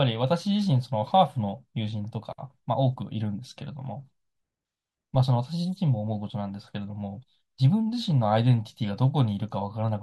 り私自身、そのハーフの友人とか、まあ、多くいるんですけれども、まあ、その私自身も思うことなんですけれども、自分自身のアイデンティティがどこにいるかわからなく